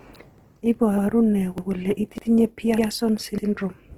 Iporu ne kole itinye Pearson syndrome?